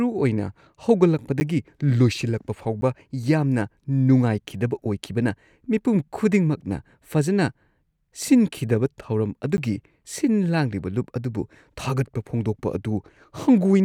ꯃꯔꯨꯑꯣꯏꯅ ꯍꯧꯒꯠꯂꯛꯄꯗꯒꯤ ꯂꯣꯏꯁꯤꯜꯂꯛꯄ ꯐꯥꯎꯕ ꯌꯥꯝꯅ ꯅꯨꯡꯥꯏꯈꯤꯗꯕ ꯑꯣꯏꯈꯤꯕꯅ ꯃꯤꯄꯨꯝ ꯈꯨꯗꯤꯡꯃꯛꯅ ꯐꯖꯅ ꯁꯤꯟꯈꯤꯗꯕ ꯊꯧꯔꯝ ꯑꯗꯨꯒꯤ ꯁꯤꯟ-ꯂꯥꯡꯂꯤꯕ ꯂꯨꯞ ꯑꯗꯨꯕꯨ ꯊꯥꯒꯠꯄ ꯐꯣꯡꯗꯣꯛꯄ ꯑꯗꯨ ꯍꯪꯒꯣꯏꯅꯤꯡꯉꯥꯏ